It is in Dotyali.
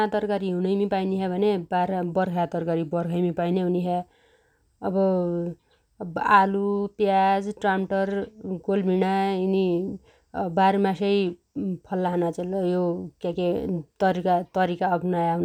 तरकारी हिउनैमी बार वर्खा तरकारी वर्खाइमी पाइने हुनेछ्या । आलु, प्याज, टाम्टर, गोलभेडा यिनी बारमासेइ फल्लाछन् अचेल यो केके तरिका-तरिका अपनाया